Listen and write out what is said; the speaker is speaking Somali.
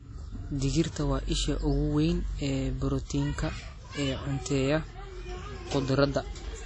Digirta waa isha ugu weyn ee borotiinka ee cunteeya khudradda.